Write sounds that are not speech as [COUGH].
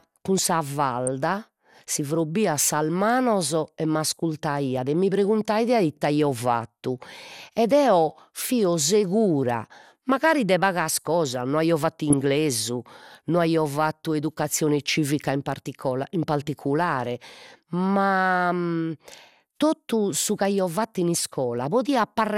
cun sa falda, si frobbiat sas manos e m'ascultaiat e mi preguntaiat ite aio fattu ed eo fio segura mancari de pagas cosas, no aio fattu inglesu, no aio fattu educazione civica in [UNINTELLIGIBLE] in particulare, ma [HESITATION] totu su c'aio fattu in iscola podiat parrer